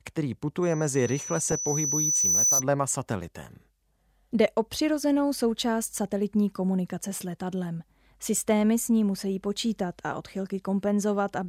který putuje mezi rychle se pohybujícím letadlem a satelitem. Jde o přirozenou součást satelitní komunikace s letadlem. Systémy s ní musí počítat a odchylky kompenzovat, aby